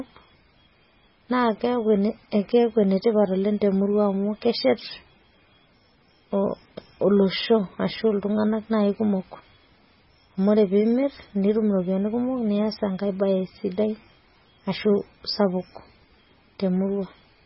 naa keeku ene tipat oleng temurua amu keshet olosho. ashu iltunganak naaji kumok, amu ore pee imir nitum iropiyiani kumok, nias enkae bae sidai ashu sapuk temurua.